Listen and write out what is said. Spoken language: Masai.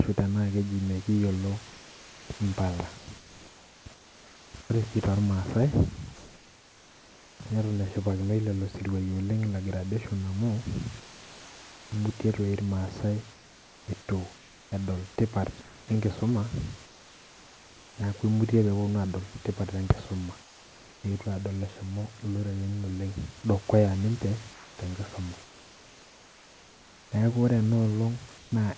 ashu tana keji mikiyiolo mpala ore tormaasai netin eshipakinoi lolosiruainbamu imutie irmaasai ituedol tipat enkisuma eetuo adok eshomo loloren dukuya tenkisuma neakubore enaaalong na